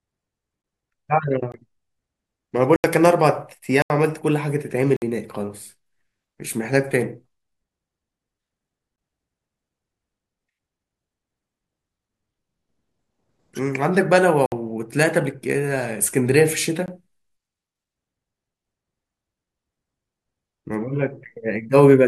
لا، أنا- ما أنا بقول لك انا اربع ايام عملت كل حاجه تتعمل هناك خلاص مش محتاج تاني أمم، عندك بقى لو طلعت قبل كده اسكندريه في الشتاء ما بقول لك الجو بيبقى